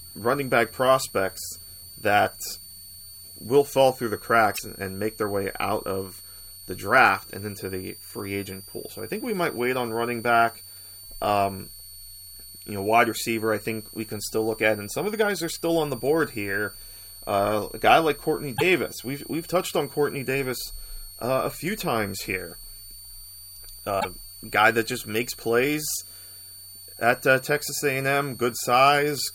running back prospects that will fall through the cracks and make their way out of the draft and into the free agent pool. So I think we might wait on running back. Um, you know, wide receiver, I think we can still look at. And some of the guys are still on the board here. Uh, a guy like Quartney Davis. We've, we've touched on Quartney Davis uh, a few times here. Uh, guy that just makes plays at uh, Texas A&M. Good size,